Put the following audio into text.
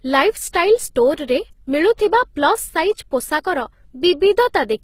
lifestyle ଷ୍ଟୋର୍‌ରେ ମିଳୁଥିବା ପ୍ଲସ୍ ସାଇଜ୍ ପୋଷାକର ବିବିଧତା